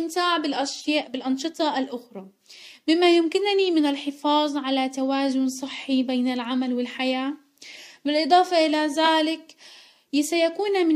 بالاشياء-بالانشطة الاخرى، بما يمكنني من الحفاظ على توازن صحي بين العمل والحياة، بالاضافة الى لذلك سيكون من